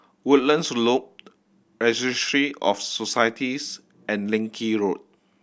Woodlands Loop Registry of Societies and Leng Kee Road